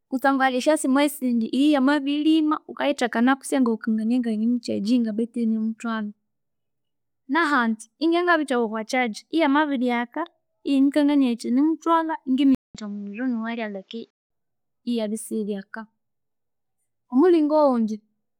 kusangwa hali esyasimu esindi iyo iyamabilima wukayitheka naku siyangakukangania ngayinemucharginga betu iyinemuthwalha. Nahandi ingiangabitheka okwa charge iyamabiryaka iyanyikangania yithi yinemuthwalha ingiminya indi omulhiro niwo alyaleka iyabya isiyiryaka. Omulingo owundi